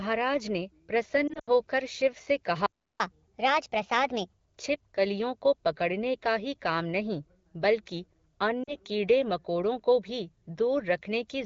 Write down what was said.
महाराज ने, प्रसन्न होकर शिव से कहा, राज प्रसाद में, छिपकलियों को पकड़ने का ही काम नहीं, बल्कि, अन्य कीडे मकोड़ों को भी, दूर रखने की